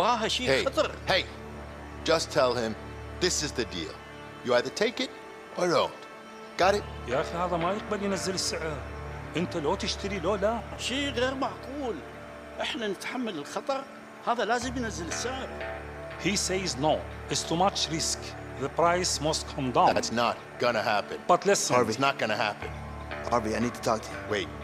واه شيء hey, خطر Hey, just tell him this is the deal. You either take it or don't. Got it? يا أخي هذا ما يقبل ينزل السعر أنت لو تشتري لو لا شيء غير معقول إحنا نتحمل الخطر هذا لازم ينزل السعر He says no. It's too much risk. the price must come down. That's not gonna happen. But listen, Harvey, it's not gonna happen. Harvey, I need to talk to you. Wait.